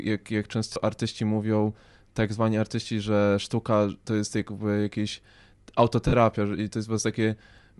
jak, jak często artyści mówią, tak zwani artyści, że sztuka to jest jakby jakieś autoterapia i to jest po prostu takie